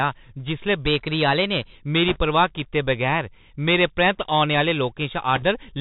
जिसलै बेकरी आह्‌ले ने मेरी परवाह् कीते बगैर मेरे परैंत्त औने आह्‌ले लोकें शा आर्डर